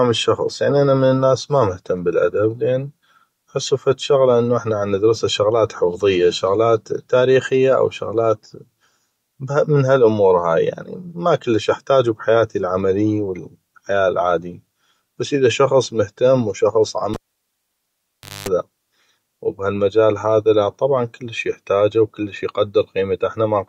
الشخص يعني أنا من الناس ما مهتم بالادب يعني احسو فدشغله احتا عندرسه شغلات حفظيه شغلات تاريخيه أو من هالامور هاي يعني ما كلش احتاجو بحياتي العملي والحياة العادي بس اذا شخص مهتم وشخص عملو لا طبعا يحتاجو ويقدر قيمتو احنا ما